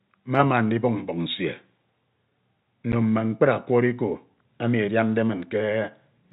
Mmema ndibuk mbuk nsie nno mme mkpri okwọrọ iko emi ediande min ke